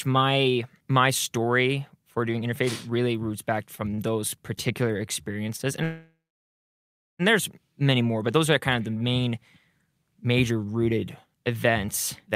my my story for doing interfaith really roots back from those particular experiences, and there's many more, but those are kind of the main major rooted events